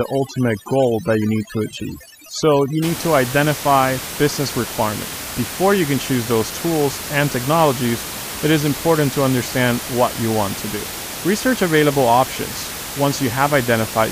ultimate goal that you need to achieve. So you need to identify business requirements before you can choose those tools and technologies, it is important to understand what you want to do. Research available options once you have identified